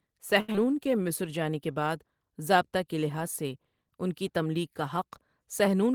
سحنون کے مصر جانے کے بعد ضابطہ کے لحاظ سے ان کی تملیک کا حق سحنون